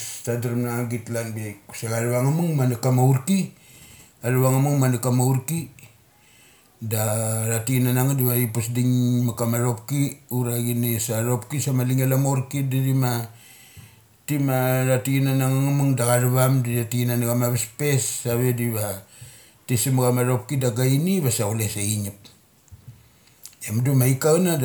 ta drem na ma tan drum na ma git kalan biavik. Kusek athava nga mung ma na kama aurki, athava nga mung mana kama aurki da tha tik kanana ngeth diva tha pusding ma kama athopi ura chini athopi sa mali ngi a lu chi ia morki da thi ma, tima tha tik kanana nga ma nga mung da athavum da tha tik kana na chama vas pes sa ve diva ti sum ma cha ma thopi diva gaina va sa chule sai chi ngip. De mudu ma aika chana da